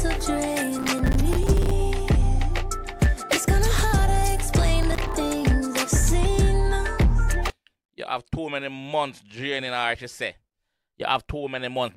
have too many months draining I should say. You have too many months.